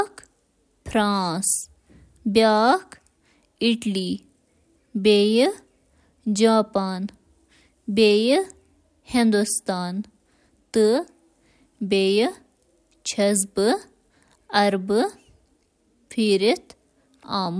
عرب، Iraq, Iran تہٕ باقی۔